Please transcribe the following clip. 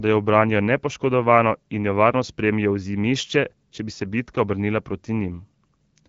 da jo ubranijo nepoškodovano in jo varno spremijo v Zimišče, če bi se bitka obrnila proti njim.